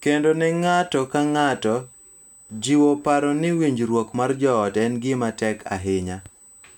Kendo ne ng�ato ka ng�ato, jiwo paro ni winjruok mar joot en gima tek ahinya .